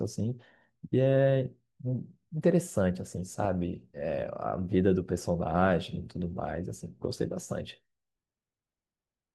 assim, e é hum, interessante, assim, sabe? É, a vida do personagem e tudo mais, assim, gostei bastante.